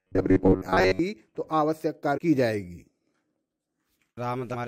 जब रिपोर्ट आएगी तो आवश्यक कार्रवाई की जाएगी रामदास हमारे